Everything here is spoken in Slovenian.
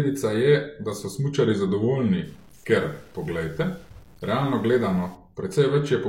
Posledica je, da so smučarji zadovoljni, ker, poglejte, realno gledano, precej več je